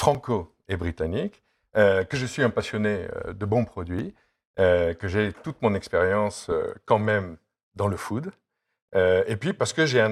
franco et britannique, euh, que je suis un passionné euh, de bons produits, euh, que j'ai toute mon expérience quand même dans le food, et puis parce que j'ai un